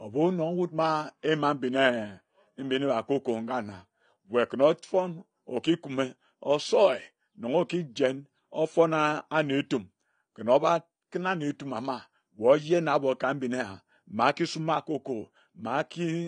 obunor wud ma eyima mbine mbine cocoa ndoma wae kene ofon okikume osoer na okijen ofona ane etum kin oba kina anne etum amar wae oje nabor ka mbin eya ma akisum aa cocoa ma aki